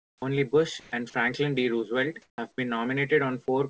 Only Bush and Franklin D. Roosevelt have been nominated on four